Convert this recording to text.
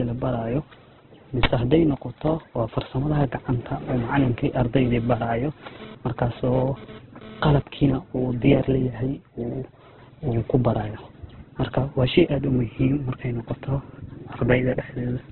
la barayo. masaay noqoto farisamada gacanta iyo macalinkii ardayda barayo, marka soo qalbkiina uu diyaar la yahay uu ku barayo, marka washey adu muhiim markay noqoto ardayda dhexdeeda.